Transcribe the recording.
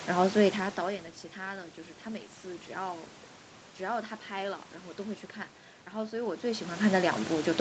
然后所以他导演的其他的就是他每次只要只要他拍了，然后我都会去看，然后所以我最喜欢看的两部就